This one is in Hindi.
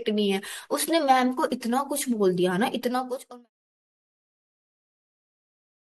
नहीं है उसने मैम को इतना कुछ बोल दिया ना इतना कुछ और मैम मतलब बस मैं मैं बोल भी रही कि हाँ ऐसा है वैसा